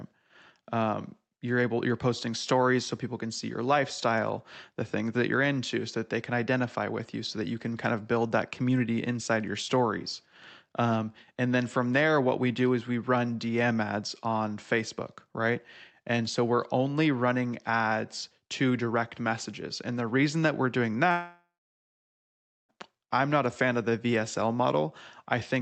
Um, you're able you're posting stories so people can see your lifestyle the things that you're into so that they can identify with you so that you can kind of build that community inside your stories um, and then from there, what we do is we run DM ads on Facebook, right? And so we're only running ads to direct messages. And the reason that we're doing that I'm not a fan of the VSL model. I think